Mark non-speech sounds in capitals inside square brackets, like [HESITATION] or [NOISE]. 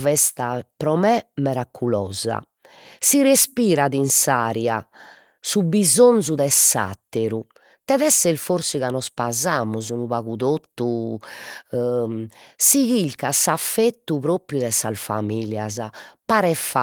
festa pro me meraculosa, si respirat in s'aria su bisonzu de s'atteru, det esser forsi ca nos pasamus unu pagu totu [HESITATION] si chilcat s'affettu propriu de sas familias, paret faula